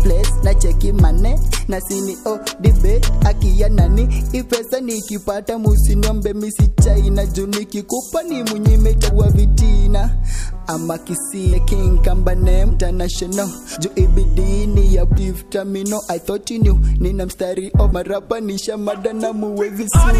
place na cheki mane na sini odibe oh, akia nani ipesa nikipata musiniombe misichaina juu nikikupa ni munyime chakuwa vitina ama kisite king kamba name international juu ibidini ya positive terminal i thought you knew nina mstari overdue marapa nisha mada na muwezi kunisuu